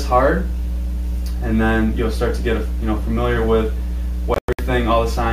hard, and then you'll start to get you know familiar with what everything, all the signs